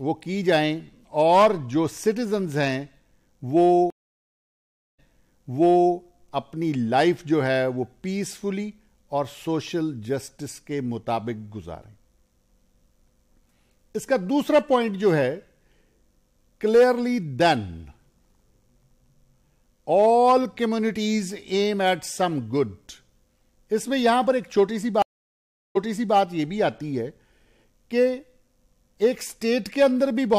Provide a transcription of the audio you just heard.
वो की जाएं और जो सिटीजन्स हैं वो अपनी लाइफ जो है वो पीसफुली और सोशल जस्टिस के मुताबिक गुजारें इसका दूसरा पॉइंट जो है clearly then all communities aim at some good इसमें यहां पर एक छोटी सी बात यह भी आती है कि एक स्टेट के अंदर भी